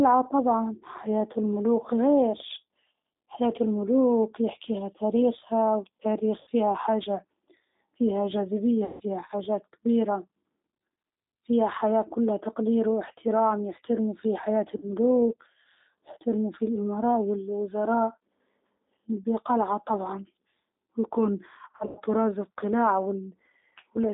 قلعة، حياة الملوك، والتاريخ فيها جاذبية كبيرة، فتلفتني إني نكون في قلعة، وأنا ملكة القلعة.